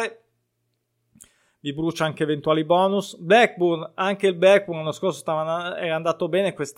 Vi brucia anche eventuali bonus. Blackburn, anche il Blackburn l'anno scorso stava, era andato bene,